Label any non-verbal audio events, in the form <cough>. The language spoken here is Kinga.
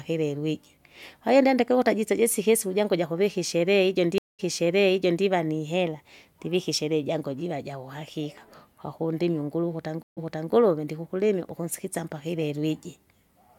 ilelwi iji, kwahiyo ndendika ukuta jise jisike ijangu ijakuvika isherehe ijo ndiva nihera, ndivika isherehe jangu jiva jauhakika, <noise> kwakundimi unguru ukuta nguruve ndikukulimi, ukunsikisya mpaka ilelwi iji.